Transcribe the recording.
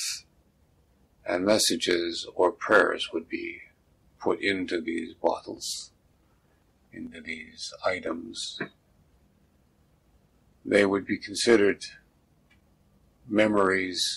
and messages or prayers would be put into these bottles, into these items. They would be considered memories,